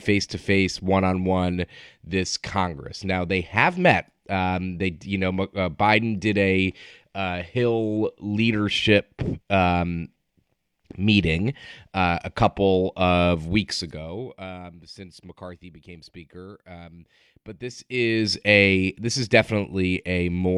face to face, one on one, this Congress. Now they have met. Um, they, you know, uh, Biden did a uh, Hill leadership um, meeting uh, a couple of weeks ago um, since McCarthy became speaker. Um, but this is a this is definitely a